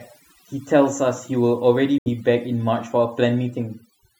he tells us he will already be back in March for a planned meeting